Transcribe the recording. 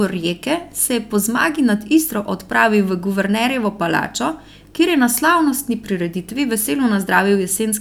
Rijeke se je po zmagi nad Istro odpravil v Guvernerjevo palačo, kjer je na slavnostni prireditvi veselo nazdravil jesenskemu